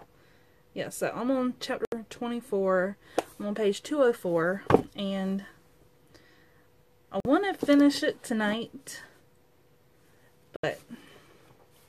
yeah, so I'm on chapter 24. I'm on page 204 and I want to finish it tonight, but